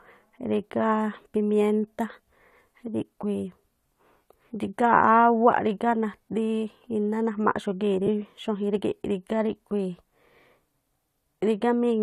pimientá, rígá awáꞌ, rígá ríí iná rí najmaꞌxu̱ gii̱ rí xuajin rigi̱. Rígá míŋa̱